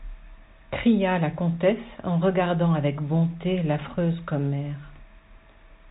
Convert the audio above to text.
cria la comtesse en regardant avec bonté l’affreuse commère.